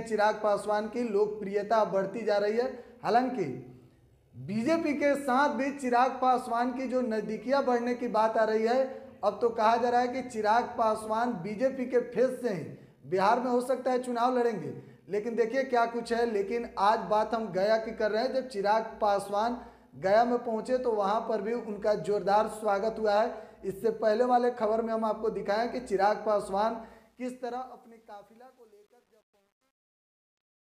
चिराग पासवान की लोकप्रियता बढ़ती जा रही है हालांकि बीजेपी के साथ भी चिराग पासवान की जो नज़दीकियाँ बढ़ने की बात आ रही है अब तो कहा जा रहा है कि चिराग पासवान बीजेपी के फेस से ही बिहार में हो सकता है चुनाव लड़ेंगे लेकिन देखिए क्या कुछ है लेकिन आज बात हम गया की कर रहे हैं जब चिराग पासवान गया में पहुंचे तो वहां पर भी उनका जोरदार स्वागत हुआ है इससे पहले वाले खबर में हम आपको दिखाएं कि चिराग पासवान किस तरह अपने काफिला को लेकर जब पहुंचे तो वहां पर